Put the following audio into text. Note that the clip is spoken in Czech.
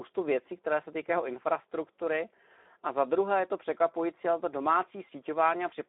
věcí, které se týkají infrastruktury. A za druhé je to překvapující, ale to domácí síťování a